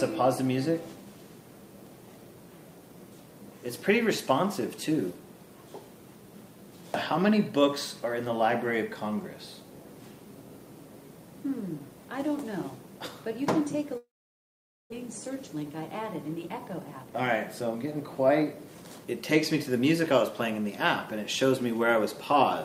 pause the music. It's pretty responsive too. How many books are in the Library of Congress? Hmm, I don't know. But you can take a Bing search link I added in the Echo app. All right, so I'm getting quite. It takes me to the music I was playing in the app, and it shows me where I was paused.